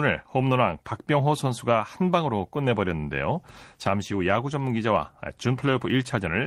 홈런왕 박병호 선수가 한 방으로 끝내버렸는데요. 잠시 후 야구 전문 기자와 준 플레이오프 1차전을